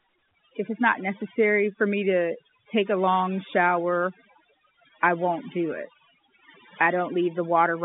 If it's not necessary for me to take a long shower, I won't do it. I don't leave the water